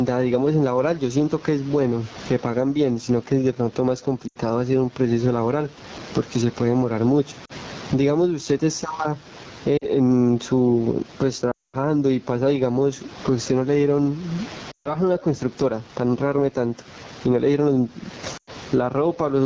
Digamos, en laboral yo siento que es bueno, que pagan bien, sino que es de pronto más complicado hacer un proceso laboral porque se puede demorar mucho. Digamos, usted está en, en su, pues trabajando y pasa, digamos, que usted no le dieron, trabaja en una constructora, para no enredarme tanto, y no le dieron los- la ropa, los